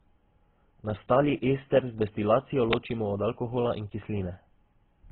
Nastali ester z destilacijo ločimo od alkohola in kisline.